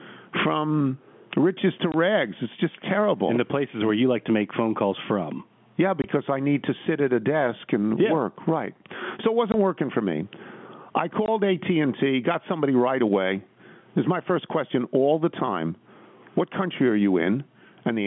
from riches to rags. It's just terrible. In the places where you like to make phone calls from. Yeah, because I need to sit at a desk and yeah. work. Right. So it wasn't working for me. I called AT&T, got somebody right away. This is my first question all the time. What country are you in? And the